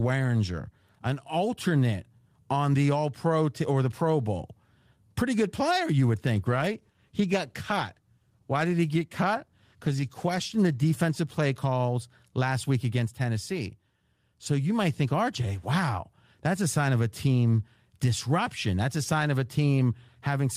Swearinger, an alternate on the All Pro t- or the Pro Bowl. Pretty good player, you would think, right? He got cut. Why did he get cut? because he questioned the defensive play calls last week against Tennessee. So you might think, RJ, wow, that's a sign of a team disruption. That's a sign of a team having